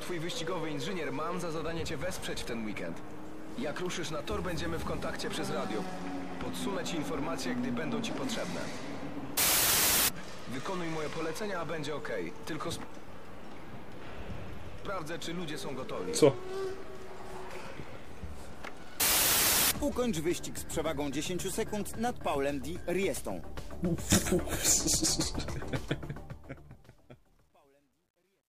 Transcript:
twój wyścigowy inżynier mam za zadanie cię wesprzeć w ten weekend. Jak ruszysz na tor, będziemy w kontakcie przez radio. Podsunę ci informacje, gdy będą ci potrzebne. Wykonuj moje polecenia, a będzie ok. Tylko sp sprawdzę, czy ludzie są gotowi. Co? Ukończ wyścig z przewagą 10 sekund nad Paulem Di Riestą. Paulem Di Riestą,